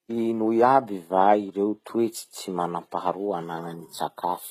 Ino iaby va reo toetsy tsy manam-paharoa anagnan'ny tsakafy?